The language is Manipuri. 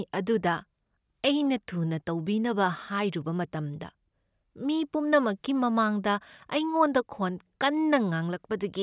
ꯑꯗꯨꯗ ꯑꯩꯅ ꯊꯨꯅ ꯇꯧꯕꯤꯅꯕ ꯍꯥꯏꯔꯨꯕ ꯃꯇꯝꯗ ꯃꯤ ꯄꯨꯝꯅꯃꯛꯀꯤ ꯃꯃꯥꯡꯗ ꯑꯩꯉꯣꯟꯗ ꯈꯣꯟ ꯀꯟꯅ ꯉꯥꯡꯂꯛꯄꯗꯒꯤ